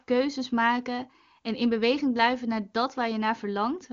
keuzes maken en in beweging blijven naar dat waar je naar verlangt